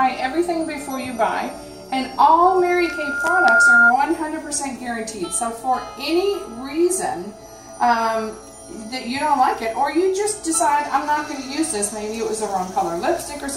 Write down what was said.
everything before you buy and all Mary Kay products are 100% guaranteed. So for any reason um, that you don't like it or you just decide I'm not going to use this, maybe it was the wrong color lipstick or